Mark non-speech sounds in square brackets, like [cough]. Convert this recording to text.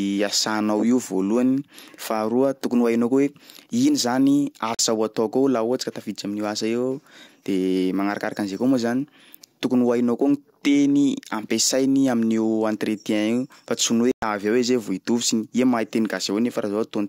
[noise] iasanao io voalohany, faharoa tokony ho hainao koa hoe ino zany asa ho ataoko ao laha ohatsy ka tafiditsy amin'io asa io aho [noise] de magnarakaraka an'zay koa moa zany, tokony ho hainao koa m- teny ampiasainy amin'io entretien io fa tsy ny hoe avy eo iha zay vao idofotry igny, iha mahay teny gasy avao nefa raha zao ataony